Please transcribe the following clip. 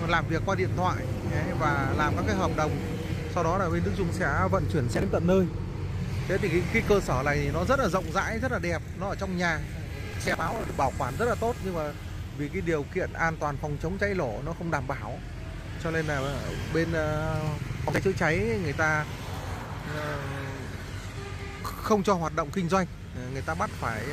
làm việc qua điện thoại và làm các cái hợp đồng sau đó là bên Đức Trung sẽ vận chuyển xe đến tận nơi thế thì cái, cái cơ sở này nó rất là rộng rãi rất là đẹp nó ở trong nhà xe pháo bảo quản rất là tốt nhưng mà vì cái điều kiện an toàn phòng chống cháy nổ nó không đảm bảo cho nên là bên ờ, phòng cháy chữa cháy người ta ờ, không cho hoạt động kinh doanh người ta bắt phải